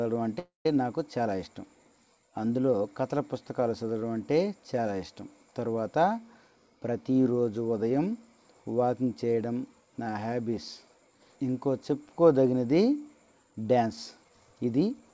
చదవడం అంటే నాకు చాలా ఇష్టం అందులో కథల పుస్తకాలు చదవడం అంటే చాలా ఇష్టం తరువాత ప్రతిరోజు ఉదయం వాకింగ్ చేయడం నా హ్యాబీస్ ఇంకో చెప్పుకోదగినది డ్యాన్స్ ఇది